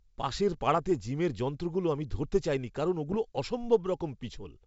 পাশের পাড়াতে জিমের যন্ত্রগুলো আমি ধরতে চাইনি কারণ ওগুলো অসম্ভবরকম পিছল!